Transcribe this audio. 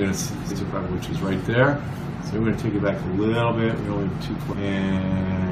going to start laser fiber, which is right there. So we're going to take it back a little bit. We are only too And